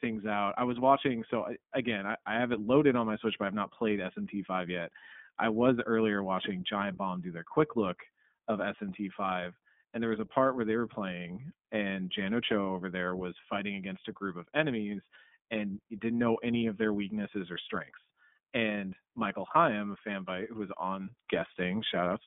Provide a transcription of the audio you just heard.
things out, I was watching. So I, again, I, I have it loaded on my Switch, but I've not played SMT5 yet. I was earlier watching Giant Bomb do their quick look of SMT5, and there was a part where they were playing, and Jan Ochoa over there was fighting against a group of enemies, and didn't know any of their weaknesses or strengths. And Michael Higham, a fan by who was on guesting, shout outs